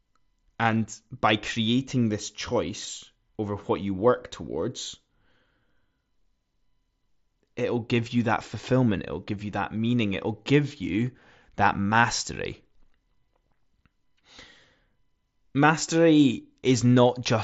And by creating this choice, over what you work towards, it'll give you that fulfillment, it'll give you that meaning, it'll give you that mastery. Mastery is not just